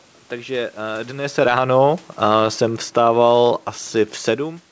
takže eh, dnes ráno eh, jsem vstával asi v 7,